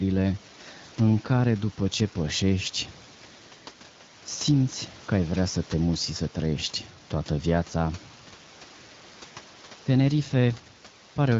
în care după ce pășești, simți că ai vrea să te muți și să trăiești toată viața. Tenerife pare